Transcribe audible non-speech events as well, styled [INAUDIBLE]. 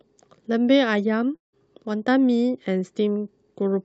[NOISE] Lemper Ayam Wantan Mee and Steamed